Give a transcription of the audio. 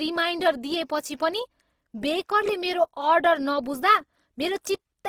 reminder दिएपछि पनि बेकरले मेरो अर्डर नबुझ्दा मेरो चित्तै